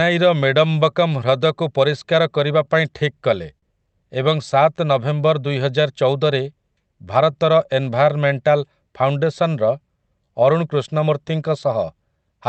ଚେନ୍ନାଇର ମେଡମ୍ବକ୍କମ୍ ହ୍ରଦକୁ ପରିଷ୍କାର କରିବା ପାଇଁ ଠିକ୍ କଲେ ଏବଂ ସାତ ନଭେମ୍ବର ଦୁଇହଜାରଚଉଦରେ ଭାରତର ଏନ୍‌ଭାୟାର୍ମେଣ୍ଟାଲ୍ ଫାଉଣ୍ଡେସନ୍‌ର ଅରୁଣ୍ କୃଷ୍ଣମୂର୍ତ୍ତିଙ୍କ ସହ